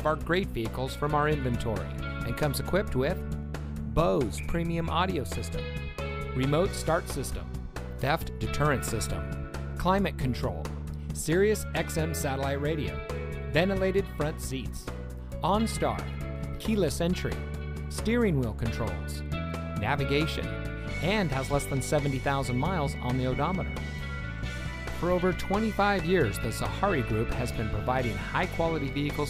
of our great vehicles from our inventory and comes equipped with Bose Premium Audio System, Remote Start System, Theft Deterrent System, Climate Control, Sirius XM Satellite Radio, Ventilated Front Seats, OnStar, Keyless Entry, Steering Wheel Controls, navigation, and has less than 70,000 miles on the odometer. For over 25 years, the Zaheri Group has been providing high quality vehicles